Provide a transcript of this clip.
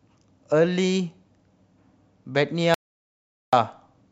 Earle Bettina Dosha